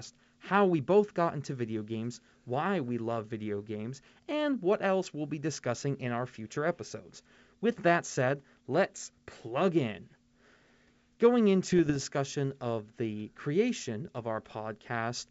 how we both got into video games, why we love video games, and what else we'll be discussing in our future episodes. With that said, let's plug in. Going into the discussion of the creation of our podcast,